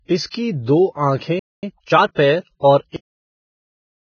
इसकी दो आँखे, चार पैर और